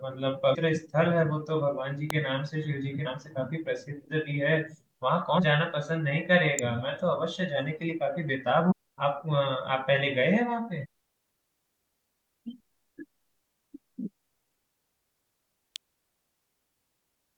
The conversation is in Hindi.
मतलब पवित्र स्थल है वो तो भगवान जी के नाम से शिव जी के नाम से काफी प्रसिद्ध भी है वहाँ कौन जाना पसंद नहीं करेगा मैं तो अवश्य जाने के लिए काफी बेताब आप अ, आप पहले गए हैं वहाँ पे